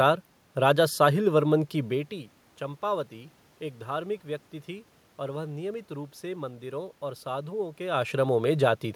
राजा साहिल वर्मन की बेटी, चंपावती एक धार्मिक व्यक्ति थी और वह नियमित रूप से मंदिरों और साधुओं के आश्रमों में जाती